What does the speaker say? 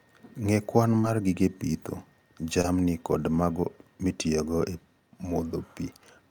Ng'e kwan mar gige pidho jamni kod mago mitiyogo e modho pi